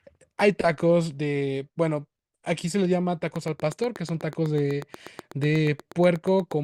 hay tacos de, bueno, aquí se les llama tacos al pastor, que son tacos de, de puerco